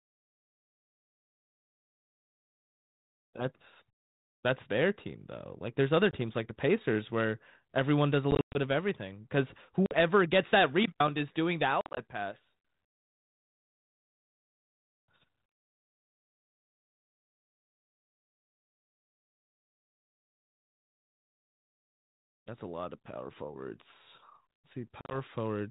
That's that's their team though. Like there's other teams like the Pacers where everyone does a little bit of everything because whoever gets that rebound is doing the outlet pass. That's a lot of power forwards. Let's see, power forwards.